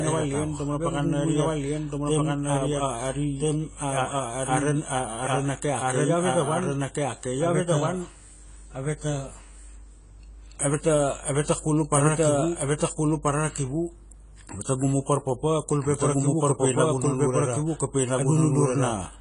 ai ra tava, ave ga gum gumu ania valian ta mana pakana, ari iat a ra na keakea, io ave ta vana, ave ta, ave ta, ave ta kulup ara ra kivu, ave ta gumu par papa, kulupe pa ra kivu kapia nagunan ure ra